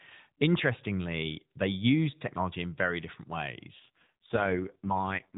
interestingly, they use technology in very different ways. So my